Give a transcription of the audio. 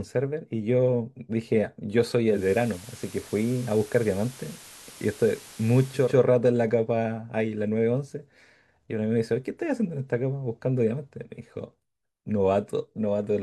un server y yo dije, yo soy el veterano, así que fui a buscar diamantes y estoy mucho rato en la capa ahí, la nueve once y un amigo me dice, ¿qué estás haciendo en esta capa buscando diamantes? Me dijo, novato, novato,